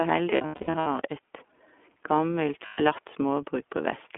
heldig at jeg har et gammelt, forlatt småbruk på